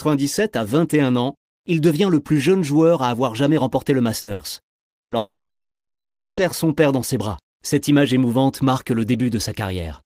à 21 ans, il devient le plus jeune joueur à avoir jamais remporté le Masters. Lors serre son père dans ses bras. Cette image émouvante marque le début de sa carrière.